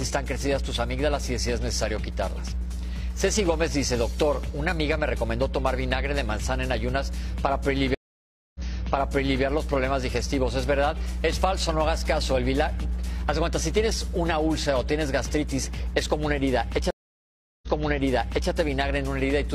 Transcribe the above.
están crecidas tus amígdalas y si es necesario quitarlas. Ceci Gómez dice, doctor, una amiga me recomendó tomar vinagre de manzana en ayunas para aliviar los problemas digestivos. ¿Es verdad? Es falso, no hagas caso. El VILA... Haz cuenta, si tienes una úlcera o tienes gastritis, es como una herida. Échate vinagre en una herida y tú